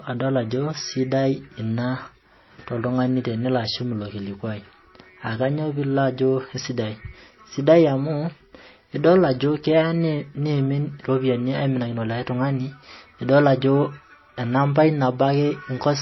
adol ajo sidai ina tooltung'ani teneloashum ilo kilikwai, aa kanywa pilo ajo aesidai, sidai amuu idol ajo keya neim irropiyani aiminakino likae tung'ani nidol ajo enampai naboo ake inkosea